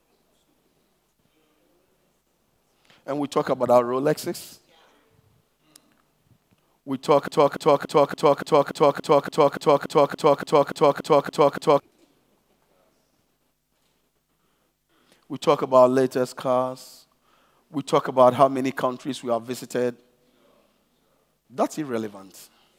and we talk about our Rolexes. We talk We talk about latest cars. We talk about how many countries we have visited. That's irrelevant.